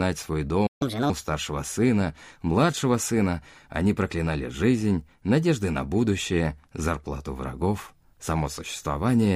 свой дом, жену, старшего сына, младшего сына. Они проклинали жизнь, надежды на будущее, зарплату врагов, само существование